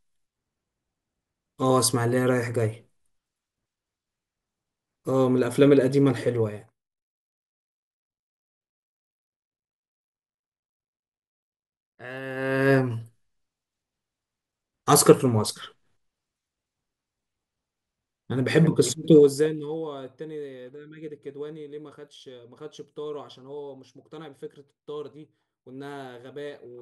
اه اسماعيليه رايح جاي اه من الافلام القديمه الحلوه يعني آه... عسكر في المعسكر انا بحب جميل قصته وازاي ان هو التاني ده ماجد الكدواني ليه ما خدش ما خدش بطاره عشان هو مش مقتنع بفكره الطار دي وانها غباء